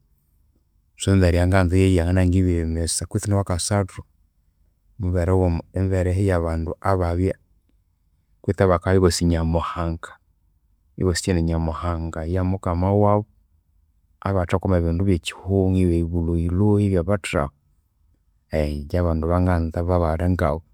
So, neryo eyanganza yeyu yanganabya ngibiri misa kwitsi nowakasathu, emibere omu- emibere eyabandu ababya kwitsi abakabya ibasi nyamuhanga, ibasikya indi nyamuhanga yamukama wabu abathakwama ebindu ebyakyihugho, ngebyobulhoyilhoyi ebyabathahya. Inje abandu abanganza babali ngabu.